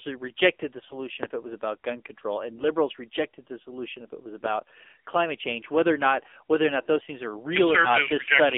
rejected the solution if it was about gun control, and liberals rejected the solution if it was about climate change. Whether or not whether or not those things are real or not, this studies,